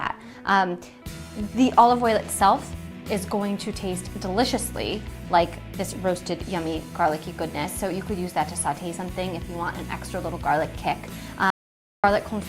that. Um, the olive oil itself is going to taste deliciously like this roasted yummy garlicky goodness. So you could use that to saute something if you want an extra little garlic kick. Um, garlic confit